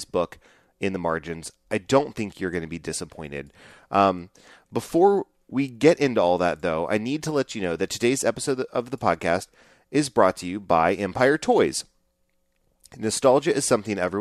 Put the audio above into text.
book in the margins. I don't think you're going to be disappointed. Um, before we get into all that, though, I need to let you know that today's episode of the podcast is brought to you by Empire Toys. Nostalgia is something everyone